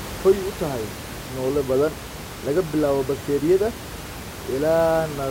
hoy u tahay noole badan, laga bilaabo bakteeriyada ilaa